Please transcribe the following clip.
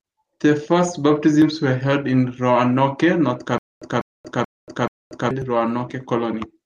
The first baptisms were held in Roanoke, North Roanoke colony.